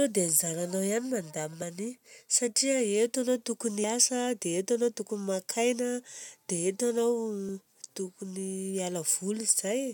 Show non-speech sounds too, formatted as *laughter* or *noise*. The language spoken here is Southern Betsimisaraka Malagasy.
aloha dia anjaranao mandamina an'igny satria eto ianao tokony hiasa dia eto ianao no tokony maka aina dia eto ianao *hesitation* tokony hiala voly. Zay!